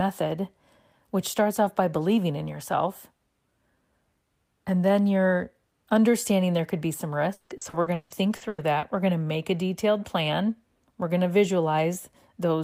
method which starts off by believing in yourself and then you're understanding there could be some risk so we're going to think through that we're going to make a detailed plan we're going to visualize those